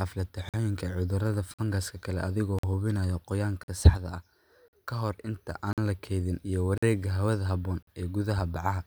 Aflatoxin iyo cudurrada fangas kale adiga oo hubinaya qoyaanka saxda ah ka hor inta aan la keydin iyo wareegga hawada habboon ee gudaha bacaha.